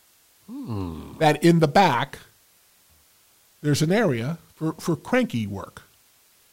Hmm. That in the back, there's an area for, for cranky work.